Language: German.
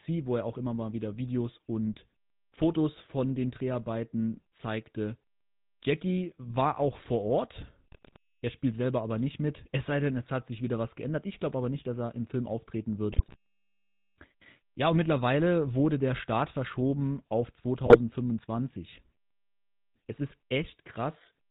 Yin-Si, wo er auch immer mal wieder Videos und Fotos von den Dreharbeiten zeigte. Jackie war auch vor Ort. Er spielt selber aber nicht mit. Es sei denn, es hat sich wieder was geändert. Ich glaube aber nicht, dass er im Film auftreten wird. Ja, und mittlerweile wurde der Start verschoben auf 2025. Es ist echt krass,